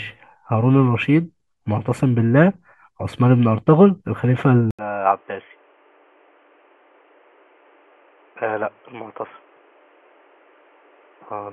هارون الرشيد معتصم بالله عثمان بن أرطغرل الخليفة العباسي آه لا المعتصم اه